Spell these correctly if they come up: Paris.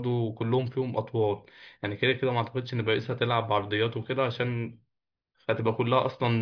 برضو كلهم فيهم اطوال يعني كده كده ما اعتقدش ان باريس هتلعب بعرضيات وكده عشان هتبقى كلها اصلا